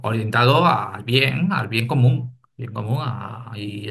orientado al bien, al bien común, bien común a- y